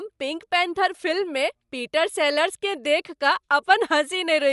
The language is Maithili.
पिंक पैंथर फिल्ममे पीटर सेलर्सकेँ देखि कऽ अपन हँसी नहि